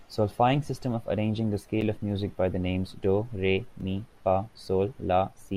Solfaing system of arranging the scale of music by the names do, re, mi, fa, sol, la, si